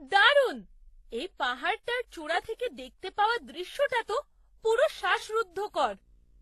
দারুণ! এই পাহাড়টার চূড়া থেকে দেখতে পাওয়া দৃশ্যটা তো পুরো শ্বাসরুদ্ধকর!